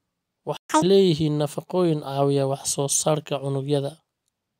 Waxay leeyihiin nafaqooyin caawiya wax soo saarka unugyada.